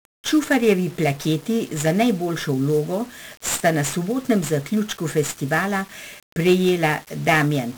Čufarjevi plaketi za najboljšo vlogo sta na sobotnem zaključku festivala prejela Damijan